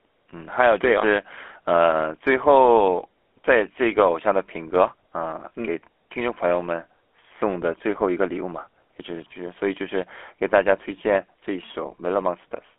嗯，还有就是，呃，最后在这个偶像的品格啊，给听众朋友们送的最后一个礼物嘛，也就是就是所以就是给大家推荐这一首《Melomance》的《